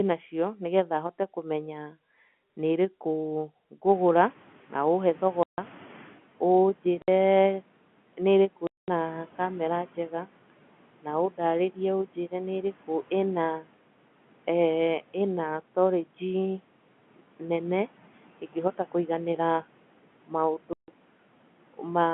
wĩnacio, nĩgetha hote kũmenya nĩ ĩrĩkũ ngũgũra, na ũhe thogora, ũnjĩre nĩ ĩrĩkũ ĩna kamera njega, na ũndarĩrie ũnjĩre nĩ ĩrĩkũ ĩna, ĩna storage nene, ĩngĩhota kũiganĩra maũndũ